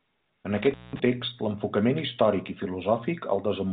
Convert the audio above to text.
En aquest context, l'enfocament històric i filosòfic al